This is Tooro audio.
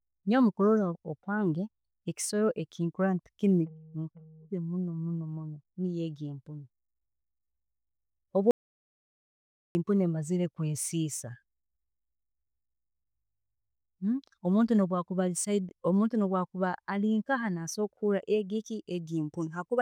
﻿Nyowe mukurola okwange, ekisolo obu empunu emazire kwiiasiisa, omuntu nobu akuba ari nkaha, omuntu nobu akuba ari nkaha nasobola kuhuurra habwokuba